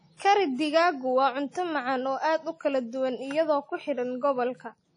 Curry digaaggu waa cunto macaan oo aad u kala duwan iyadoo ku xidhan gobolka.